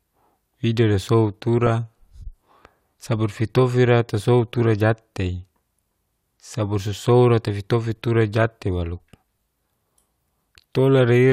wida dasou tura sabar fitofira tasou tura jat'te, sabor susoura tafitofit tura jat'te walo. Tolara